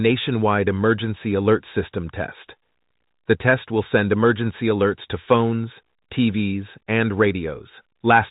nationwide emergency alert system test. The test will send emergency alerts to phones, TVs, and radios, lasting